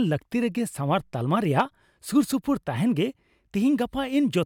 ᱞᱟᱹᱠᱛᱤᱨᱮᱜᱮ ᱥᱟᱣᱟᱨ ᱛᱟᱞᱢᱟ ᱨᱮᱭᱟᱜ ᱥᱩᱨᱼᱥᱩᱯᱩᱨ ᱛᱟᱦᱮᱱ ᱜᱮ ᱛᱤᱦᱤᱧ ᱜᱟᱯᱟ ᱤᱧ